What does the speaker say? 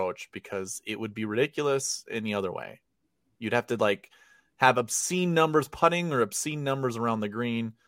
approach because it would be ridiculous any other way. You'd have to like have obscene numbers putting or obscene numbers around the green.